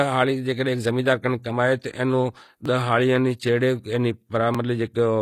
کمائے